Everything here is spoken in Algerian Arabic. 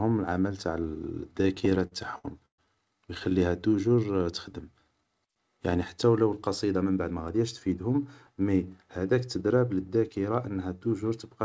العمل تاع الذاكرة تاعهم, و يخليها توجور تخدم, يعني حتى لو القصيدة من بعد ماغادياش تفيدهم, مي هاداك التدراب للذاكرة انها تبقى توجور